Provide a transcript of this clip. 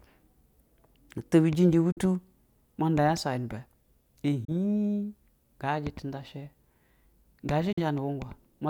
ta bɛ jiniji bu tu ta nda nyas nɛ bɛhim nda zhinjɛ nu vuning wa